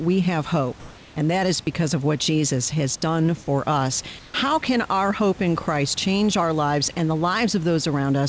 we have hope, and that is because of what Jesus has done for us. How can our hope in Christ change our lives and the lives of those around us,